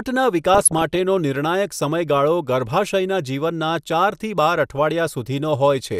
ફાટના વિકાસ માટેનો નિર્ણાયક સમયગાળો ગર્ભાશયના જીવનના ચાર થી બાર અઠવાડિયા સુધીનો હોય છે.